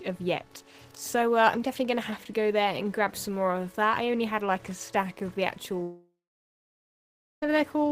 of yet. So uh, I'm definitely going to have to go there and grab some more of that. I only had like a stack of the actual whatever they're called.